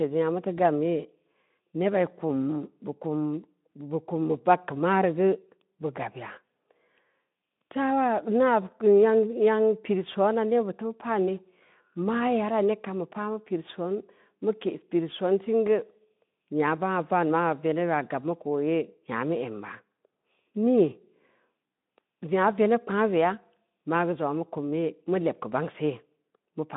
nyengna muteu gam yee, neba bu kum, bu kum, ba bagkeu mareu geu, bu gabya, taa nengua bu pi’u nyong pireu soona nebbid bu teu paau ne, ma yara neb gam biu paa mu pireu soon, mu ke’ pireu soon singu, nya baregna van maa veneba ba gab mu ken ooye nya mu amma, nii? Veneb kpomgna beya maagu zongna mu kum yee mu leb keu bang see, mu pa’